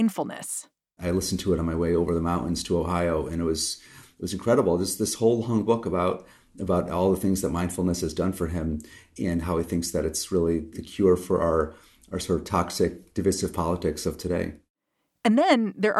mindfulness. I listened to it on my way over the mountains to Ohio, and it was it was incredible. This this whole long book about about all the things that mindfulness has done for him, and how he thinks that it's really the cure for our our sort of toxic, divisive politics of today. And then there